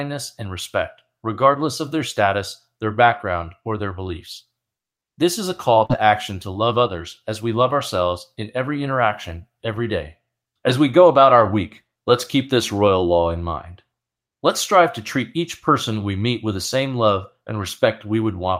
kindness and respect regardless of their status, their background, or their beliefs. This is a call to action to love others as we love ourselves in every interaction, every day. As we go about our week, let's keep this royal law in mind. Let's strive to treat each person we meet with the same love and respect we would want